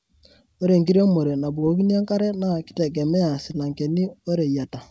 Ore enkiremore nabukokini enkare naa kitegemea silangeni woreyiata.